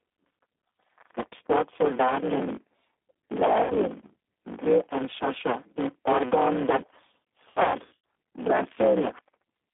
book spot for darlene, lauren gray and sasha in Oregon that serves brasserie